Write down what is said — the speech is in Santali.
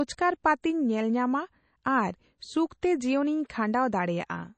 ᱨᱳᱡᱠᱟᱨ ᱯᱟᱹᱛᱤᱧ ᱧᱮᱞᱧᱟᱢᱟ᱾ ᱟᱨ ᱥᱩᱠᱛᱮ ᱡᱤᱭᱚᱱᱤᱧ ᱠᱷᱟᱸᱰᱟᱣ ᱫᱟᱲᱮᱭᱟᱜᱼᱟ᱾